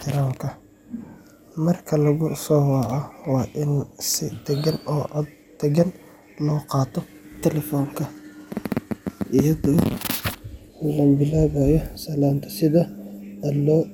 ixtiraamka. Marka lagu soo waco, waa in si dagan oo cod deggan loo qaataa telefoonka, iyadoo la bilaabayo salaanta sida “Alo”